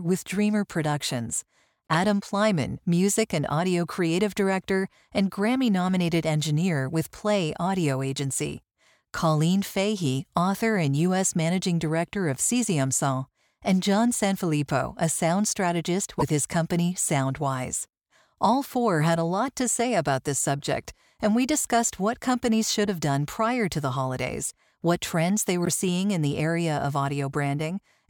with Dreamr Productions, Adam Pleiman, music and audio creative director and Grammy nominated engineer with Play Audio Agency, Colleen Fahey, author and U.S. managing director of Sixième Son, and John Sanfilippo, a sound strategist with his company Soundwise. All four had a lot to say about this subject, and we discussed what companies should have done prior to the holidays, what trends they were seeing in the area of audio branding,